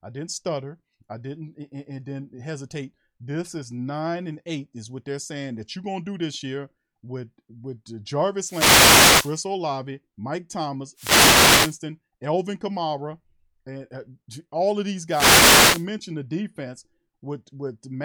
I didn't stutter. I didn't and didn't hesitate. This is nine and eight is what they're saying that you're gonna do this year with with Jarvis Landry, Chris Olave, Mike Thomas, Jameis Winston, Alvin Kamara, and uh, all of these guys. Not to mention the defense with with